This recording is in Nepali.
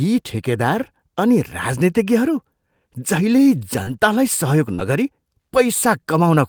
यी ठेकेदार अनि राजनीतिज्ञहरू जहिल्यै जनतालाई सहयोग नगरी पैसा कमाउन